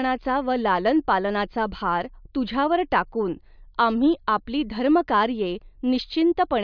रक्षणाचा व लालन पालनाचा भार तुझ्यावर टाकून आम्ही आपली धर्मकार्ये निश्चिंतपणे